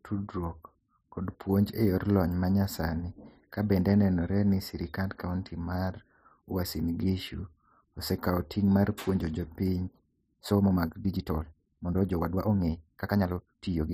tudruok kod puonj eyor lony manyasani ka bende nenore ni sirkand kaunti mar Uasin Gishu osekao ting mar puonjo jopiny somo mag digital mondo jowadwa onge kaka nyalo tiyo gi